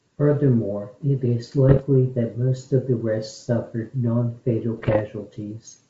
Furthermore, it is likely that most of the rest suffered non-fatal casualties.